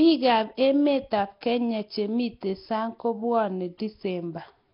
Biikab emetab Kenya che mito sang ko bwoni disemba